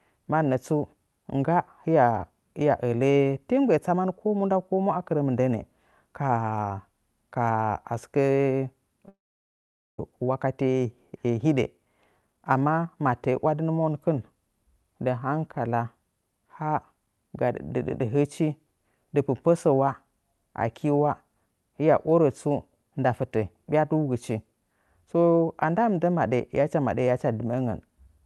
mannə tsu ngga hiya hiya ələ, tii mgbəə tsama ko mu nda ko mu a kɨrə mɨndə ka a sɨkə wakatə hiɗə. Amma ma tə'ə “wadɨn monkɨn, dɨ hangkala, dɨ dəɗdəhəchi dɨ pəpəsə wa akii wa hiiya orətju nda fɨtə, ɓyaduugɨchi. Andaa mɨndəa maɗə ya hɨcha maɗə hɨcha dɨməəngən